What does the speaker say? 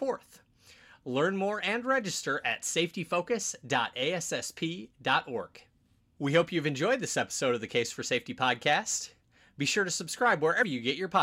24th. Learn more and register at safetyfocus.assp.org. We hope you've enjoyed this episode of the Case for Safety podcast. Be sure to subscribe wherever you get your